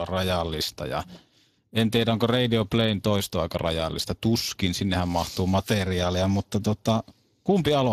on rajallista ja en tiedä, onko Radio Playn toisto aika rajallista. Tuskin, sinnehän mahtuu materiaalia, mutta tota, kumpi